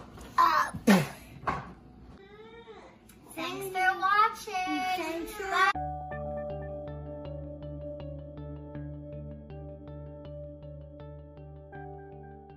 Up. Thanks for watching. Thanks for Bye.